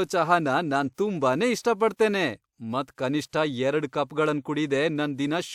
ಚಹಾನ ನಾನ್ ತುಂಬಾನೇ ಇಷ್ಟ ಪಡ್ತೇನೆ ಮತ್ ಕನಿಷ್ಠ ಎರಡ್ ಕಪ್ಗಳನ್ ಕುಡಿದೆ ನನ್ ದಿನ